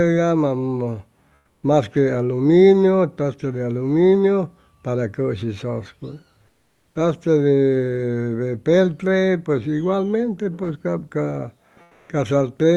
yeg yamam mas que aluminiu taza de aluminiu para cʉshi sʉscuy traste de peltre pues igualmente pues cap ca ca sarten